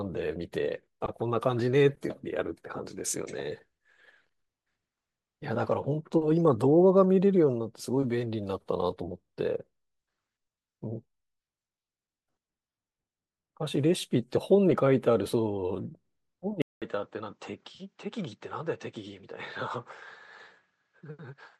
んで見て、あ、こんな感じねって言ってやるって感じですよね。いや、だから本当今動画が見れるようになってすごい便利になったなと思って、うん昔レシピって本に書いてある、そう、本に書いてあってな、適、適宜ってなんだよ、適宜みたいな。